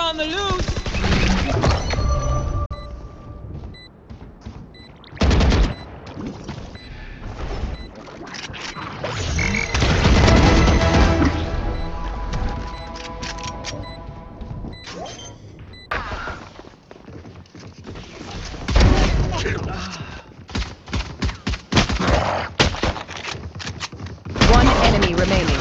on the loose! One enemy remaining.